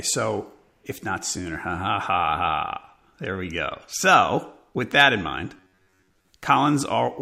so if not sooner. Ha ha ha ha. There we go. So, with that in mind, Collins or,